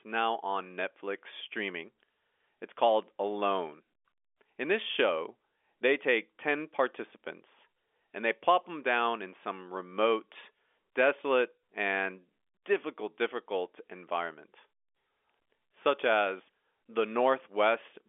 now on Netflix streaming. It's called Alone. In this show, they take 10 participants and they plop them down in some remote, desolate, and difficult, difficult environment, such as the Northwest